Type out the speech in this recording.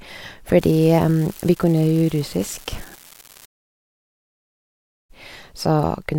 Fordi vi kunne jo russisk, Så kunne